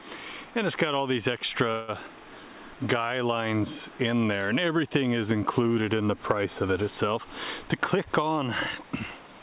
And it's got all these extra guy lines in there and everything is included in the price of it itself. To click on